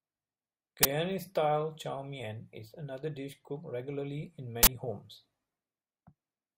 Guyanese-style Chow Mein is another dish cooked regularly in many homes.